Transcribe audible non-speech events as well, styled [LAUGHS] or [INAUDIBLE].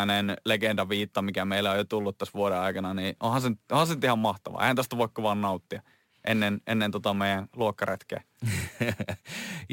legenda viitta, mikä meillä on jo tullut tässä vuoden aikana, niin onhan se, onhan se ihan mahtavaa. Eihän tästä voi vaan nauttia ennen, ennen tota meidän luokkaretkeä. [LAUGHS]